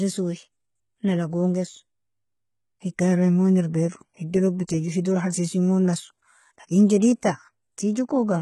hadrersoi nalagongiso hikalagrain gon irbiro, hedolog betyajo hedolog khalsisngon naso lakin jadedta tigjekoga